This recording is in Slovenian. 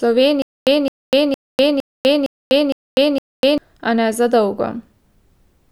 Slovenija a ne za dolgo.